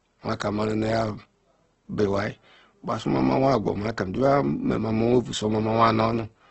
wuri nuna asom neh nu